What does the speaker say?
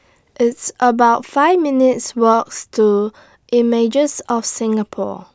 It's about five minutes' Walks to Images of Singapore